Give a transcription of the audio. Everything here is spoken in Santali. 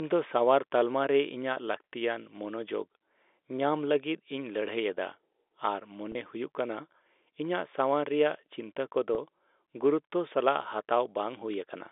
ᱤᱧᱫᱚ ᱥᱟᱣᱟᱨ ᱛᱟᱞᱢᱟᱨᱮ ᱤᱧᱟᱹᱜ ᱞᱟᱹᱠᱛᱤᱭᱟᱱ ᱢᱚᱱᱚᱡᱳᱜ ᱧᱟᱢ ᱞᱟᱹᱜᱤᱫ ᱤᱧ ᱞᱟᱹᱲᱦᱟᱹᱭ ᱮᱫᱟ, ᱟᱨ ᱢᱚᱱᱮ ᱦᱩᱭᱩᱜ ᱠᱟᱱᱟ ᱤᱧᱟᱹᱜ ᱥᱟᱣᱟᱨ ᱨᱮᱭᱟᱜ ᱪᱤᱱᱛᱟᱹ ᱠᱚᱫᱚ ᱜᱩᱨᱩᱛᱛᱚ ᱥᱟᱞᱟᱜ ᱦᱟᱛᱟᱣ ᱵᱟᱝ ᱦᱩᱭ ᱟᱠᱟᱱᱟ ᱾